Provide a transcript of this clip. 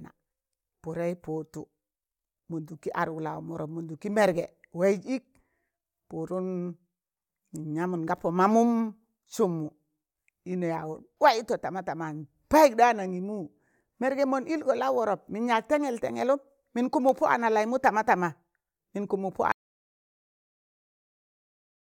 pụdẹị pụụdtụ, mọndụk kị adụk lawọn wọrop, mọndụk kị mẹrgẹ waịz ịk, pudun mịn yamụn ga pọ mamụm sụmmụ ịnọ yaan waịtọ tamatama, n payụk ɗa anangịmụ, mẹrgẹm mọn ịlgọ laụ wọrọp mịn yaag tẹnẹl tẹlẹlụm, mịn kụmụk pọ ana laịmụ tama tama, mịn kụmụk pọ